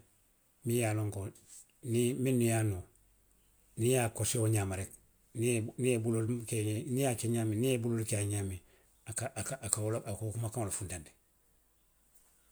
miŋ ye a loŋ ko, minnu ye a noo, niŋ i ye a kosi wo ňaama rek, niŋ i ye, niŋ i ye buloo; niŋ iye i buloolu ke ňaamiŋ, a ka, a ka wo, a ka wo la, a ka wo kumakaŋo le funtandi.